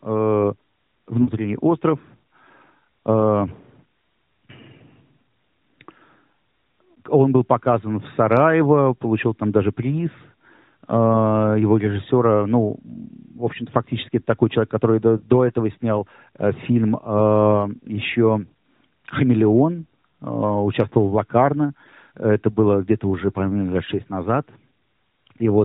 э, «Внутренний остров». А, он был показан в Сараево, получил там даже приз. А, его режиссера, ну, в общем то фактически это такой человек, который до, до этого снял э, фильм а, еще «Хамелеон», а, участвовал в «Лакарно», это было где-то уже, по-моему, лет шесть назад. И вот